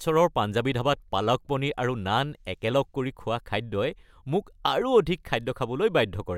অমৃতসৰৰ পাঞ্জাবী ধাবাত পালক পনীৰ আৰু নান একেলগ কৰি খোৱা খাদ্যই মোক আৰু অধিক খাদ্য খাবলৈ বাধ্য